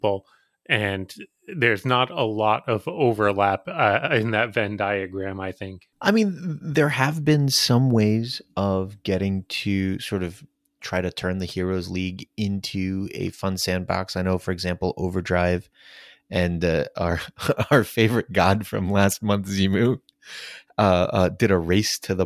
people. And there's not a lot of overlap uh, in that Venn diagram, I think. I mean, there have been some ways of getting to sort of try to turn the Heroes League into a fun sandbox. I know, for example, Overdrive and uh, our our favorite god from last month, Zimu, uh, uh, did a race to the